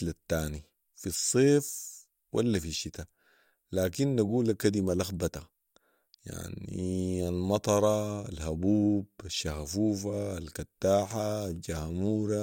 للتاني ، في الصيف ولا في الشتاء ، لكن نقولها كدي ملخبطه يعني المطره ،الهبوب ،الشهفوفه الكتاحه ،الجهموره